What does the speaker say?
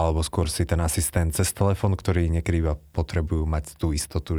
alebo skôr si ten asistent cez telefón, ktorý niekedy iba potrebujú mať tú istotu,